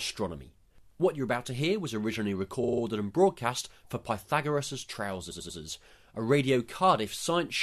Astronomy. What you're about to hear was originally recorded and broadcast for Pythagoras' Trousers, a Radio Cardiff science